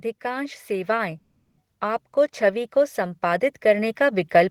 अधिकांश सेवाएँ आपको छवि को संपादित करने का विकल्प भी देती